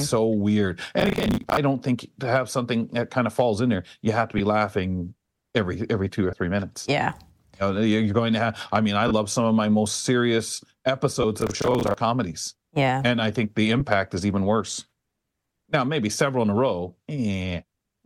so weird. And again, I don't think to have something that kind of falls in there, you have to be laughing every every two or three minutes. Yeah. You know, you're going to have. I mean, I love some of my most serious episodes of shows are comedies. Yeah. And I think the impact is even worse. Now, maybe several in a row. Eh.